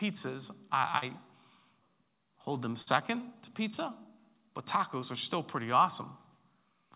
pizzas, I, I hold them second to pizza, but tacos are still pretty awesome.